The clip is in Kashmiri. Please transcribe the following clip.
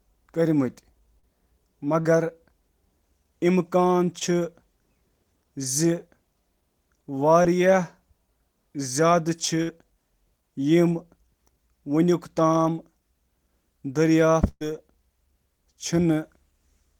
مگر انواعک اصل تعداد چِھ ممکنہ طورس پیٹھ واریاہ